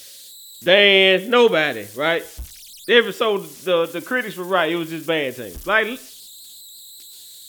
Dan, nobody, right? Every so the the critics were right. It was just bad teams. Like